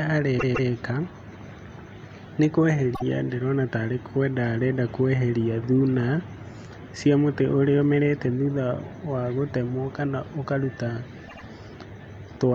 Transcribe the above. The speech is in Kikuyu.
areka nĩkweheria ndĩrona tarĩ kwenda arenda kweheria thuna cia mũtĩ ũrĩa ũmerete thutha wa gũtemwo kana ũkaruta